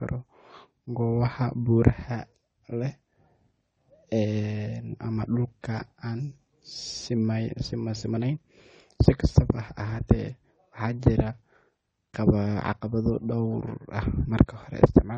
karo goobaha buraha leh ama dulka aan simaneyn, si kastaba ha ahaate waxaa jira caqabo door ah, marka hore wuxuu